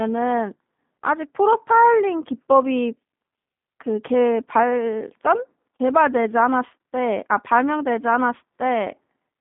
아직 프로파일링 기법이 그 개 발전 개발되지 않았을 때 아 발명되지 않았을 때